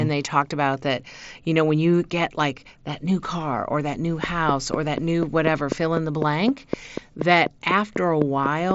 and they talked about that you know when you get like that new car or that new house or that new whatever fill in the blank that after a while